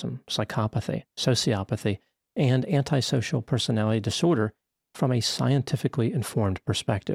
psychopathy, sociopathy, and antisocial personality disorder from a scientifically informed perspective.